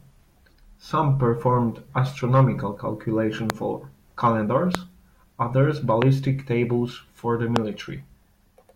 Some performed astronomical calculations for calendars, others ballistic tables for the military.